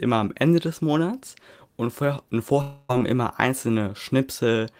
immer am Ende des Monats und, vor, und vorher kommen immer einzelne Schnipsel